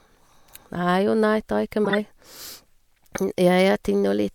Nei og nei, ta ikke meg, jeg er tynn og liten,